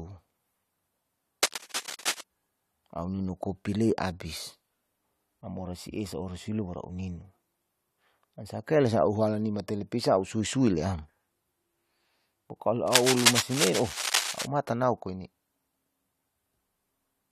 a'u ninu kopi le abis a'u morasi esa orasi lua baru a'u ninu, ansakele sau hualan ni ma telepisa a'u suisui leam, pokalo a'i lu masine oh a'u matan nau koine,